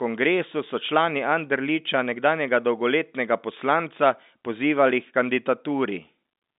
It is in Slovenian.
kongresu, so člani Anderliča, nekdanjega dolgoletnega poslanca, pozivali h kandidaturi.